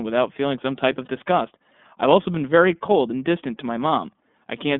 without feeling some type of disgust. I've also been very cold and distant to my mom. I can't